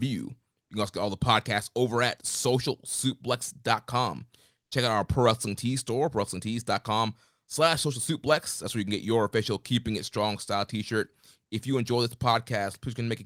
review. You can also get all the podcasts over at socialsuplex.com. Check out our Pro Wrestling Tees store, prowrestlingtees.com slash social suplex. That's where you can get your official Keeping It Strong style t shirt. If you enjoy this podcast, please make,